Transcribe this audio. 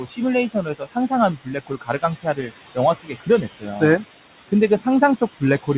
시뮬레이션을 해서 상상한 블랙홀 가르강티아를 영화 속에 그려냈어요. 네. 근데 그 상상 속 블랙홀이랑